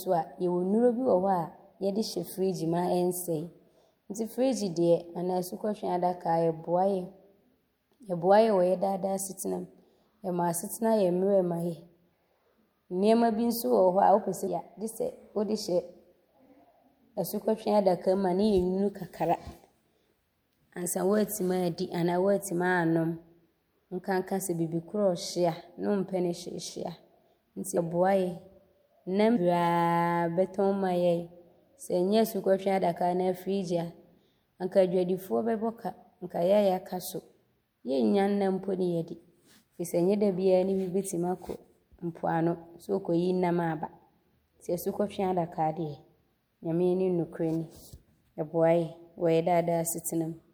so a, bɛwɔ nnuro bi wɔ hɔ a bɛde hyɛ friigyi mu a ɔnsɛe nti friigyi deɛ anaa asukɔtwea adaka, ɔboa yɛ. Ɔboa yɛ wɔ yɛ daadaa asetenam. Ɔma asetena yɛ mmrɛ ma yɛ. nnoɔma bi nso wɔ hɔ a, wopɛ sɛ a gye sɛ wode hyɛ asukɔtwea adaka mu ma no yɛ nwunu kakra ansa waatim aadi anaa waatim aanom nkanka sɛ bibi korɔ ɔɔhye a ne wompɛ no hyeehyee a nti ɔboa yɛ. Nnam bebree a bɛtɔn ma yɛ sɛ nyɛ asukɔtwea adaka anaa friigyi a, nka adwadifoɔ bɛbɔ ka, nka yɛ a yɛaka so yɛnnya nnam mpo ne yɛadi firi sɛ nyɛ dabiara ne bi bɛtim akɔ mpoano sɛ ɔrekɔyi nnam aaba nti asukɔtwea adaka deɛ, Nyame anim nokorɛ nie, ɔboa yɛ wɔ yɛ daadaa asetenam.